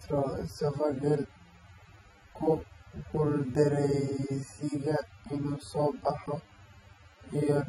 gastroesophageal, ku guuldareysiga inuu soo baxo, iyo